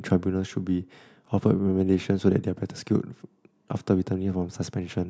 tribunals should be offered remediation so they are better skilled after returning from suspension